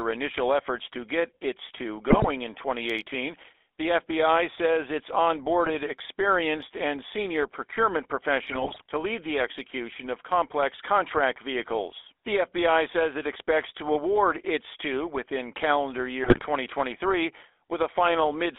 initial efforts to get It's Two going in 2018, the FBI says it's onboarded experienced and senior procurement professionals to lead the execution of complex contract vehicles. The FBI says it expects to award its two within calendar year 2023 with a final